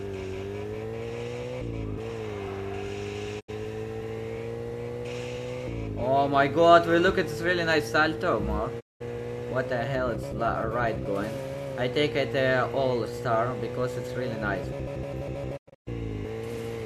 Oh my god, we look at this really nice Salto, Mark. What the hell is right going? I take it uh, all star because it's really nice.